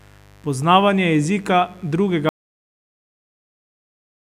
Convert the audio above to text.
Poznavanje jezika drugega